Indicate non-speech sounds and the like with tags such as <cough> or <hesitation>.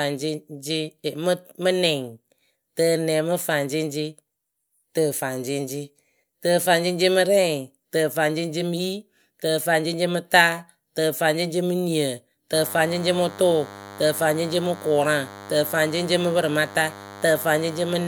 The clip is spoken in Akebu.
faŋceŋceŋ <hesitation> mɨ nɛŋ, tǝnɛŋ mɨ faŋceŋceŋ, tǝfaŋfaŋceŋ, tǝfaŋfaŋceŋ mɨ rɛ, tǝfaŋfaŋceŋ mɨ yi, tǝfaŋfaŋceŋ mɨ ta, tǝfaŋfaŋceŋ mɨ niǝ, tǝfaŋfaŋceŋ mɨ tʊʊ, tǝfaŋfaŋceŋ mɨ kʊraŋ, tǝfaŋfaŋceŋ mɨ pɨrɩmata, tǝfaŋfaŋceŋ mɨ